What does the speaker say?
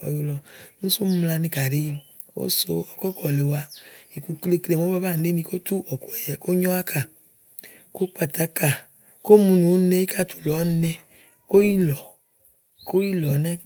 ɔyu lɔ. úni sú úni mla ni kàɖi òó so ɔkɔ̀kɔ̀lèe wa iku klekle màa ówó bàá banìi ɖì ni kó tú ɔkùɛ̀yɛ kó nyo ákà, kó kpàtà ákà kó mu ni ùú ne kó mu nì íkàtù lɔ ɔ̀ɔ́ ne kó yilɔ̀, kó yilɔ̀ ɛnɛ́